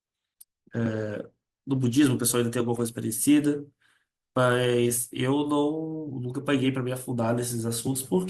No budismo, o pessoal ainda tem alguma coisa parecida, mas eu não nunca paguei para me afundar nesses assuntos porque